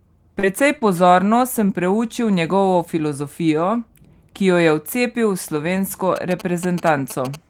Precej pozorno sem preučil njegovo filozofijo, ki jo je vcepil v slovensko reprezentanco.